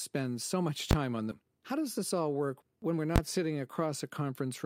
spend so much time on the How does this all work when we're not sitting across a conference